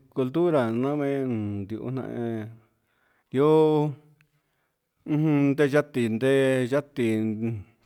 cultura namen ihó jian me'en ihó, yatinde yatin